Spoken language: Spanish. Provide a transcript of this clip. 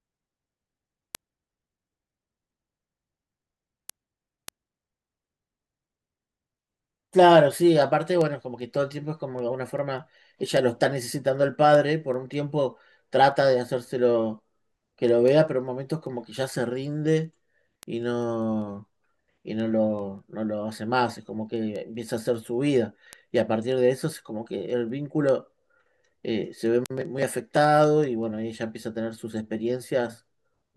Claro, sí, aparte, bueno, es como que todo el tiempo es como de alguna forma ella lo está necesitando el padre, por un tiempo trata de hacérselo que lo vea, pero en momentos como que ya se rinde y no, y no lo, no lo hace más, es como que empieza a hacer su vida. Y a partir de eso es como que el vínculo eh, se ve muy muy afectado y bueno, ella empieza a tener sus experiencias